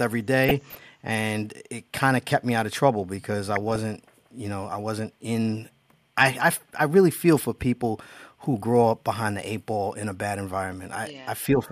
every day, and it kind of kept me out of trouble because I wasn't, you know, I wasn't in. I I, I really feel for people who grow up behind the eight ball in a bad environment. I, yeah. I feel for